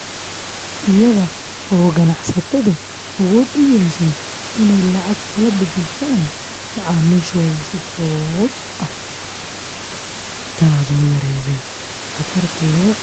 iyada oo ganacsatadu awood u yeesheen inay lacag kala beddeshaan macaamiishooda si toos ah, taas oo yaraysay khatarta